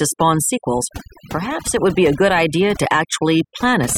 to spawn sequels, perhaps it would be a good idea to actually plan a